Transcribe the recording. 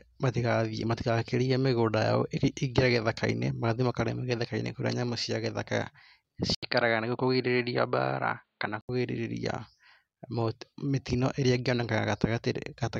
matigathiĩ, matigakĩrie mĩgũnda yao ĩingĩre gĩthaka-inĩ kũrĩa nyamũ cia gĩthaka cikaraga nĩguo kũgirĩrĩria mbara kana kũrigĩrĩria mĩtino ĩrĩa ingĩoneka gatagatĩ gatagatĩ